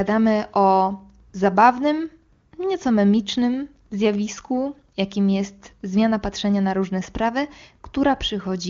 pogadamy o zabawnym, nieco memicznym zjawisku, jakim jest zmiana patrzenia na różne sprawy, która przychodzi